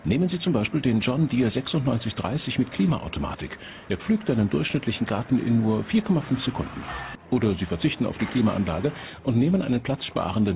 Nehmen Sie zum Beispiel den John Deere 9630 mit Klimaautomatik. Er pflügt einen durchschnittlichen Garten in nur 4,5 Sekunden. Oder Sie verzichten auf die Klimaanlage und nehmen einen platzsparenden